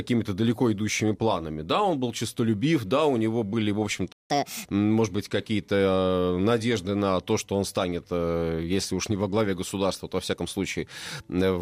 какими-то далеко идущими планами. Да, он был честолюбив, да, у него были, в общем-то, может быть, какие-то надежды на то, что он станет, если уж не во главе государства, то, во всяком случае,